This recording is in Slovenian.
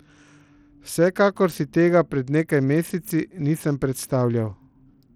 Vsekakor si tega pred nekaj meseci nisem predstavljal.